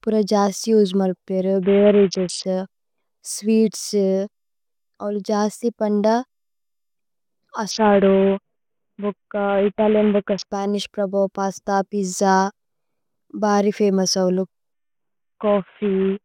പുര ജസ്തി ഉജ്മ। അപ്പേരേ। ഭേവേരഗേസ്, സ്വീത്സ്, ഔലു ജസ്തി പന്ദ അസോദോ। ഇതലിഅന്, സ്പനിശ്, പസ്ത, പിജ്ജ, ബാരി ഫമോഉസ് ഔലു। ഛോഫ്ഫീ